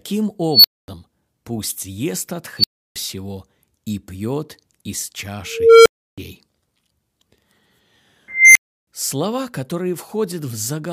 таким образом пусть ест от сего и пьет из чаши сей». Слова, которые входят в